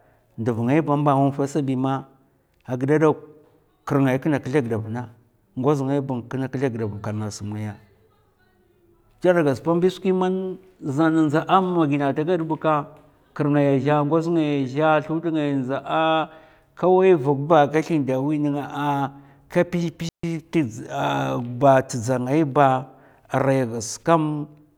nduv ngay ba mba wufèsabi ma a ghida dok kir ngai kina kzla giɗa vna, ngoz ngai ba kina kzla gida ba kalna sm ngaya. kèdè gas skwi man zan ndza'a mama gina ta gad bka, kirmam ngaya zhè, ngoz ngaya zhè. slud ngay ndza'a ka wai vug ba ka zlin da wi nènga, ka mpzè mpzè nta dza ngai ba, arai gas kam